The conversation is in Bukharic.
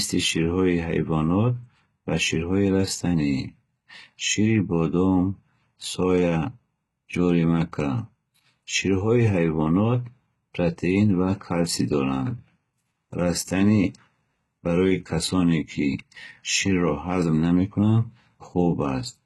мисли ширҳои ҳайвонот ва ширҳои растанӣ: шири бодом, соя, ҷуворимакка. Ширҳои ҳайвонот протеин ва калсий доранд, растанӣ барои касоне, ки ширро ҳазм намекунанд, хуб аст.